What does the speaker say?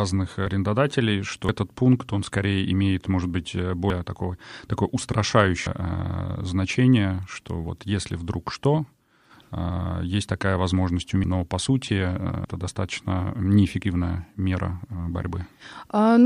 разных арендодателей, что этот пункт, он скорее имеет, может быть, э, более такого, такое устрашающее э, значение, что вот если вдруг что, Э, есть такая возможность у меня, но по сути э, это достаточно неэффективная мера э, борьбы. А,